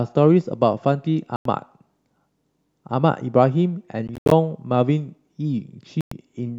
stories about Fandi Ahmad Ahmad Ibrahim and Yong Melvin Yik Chye in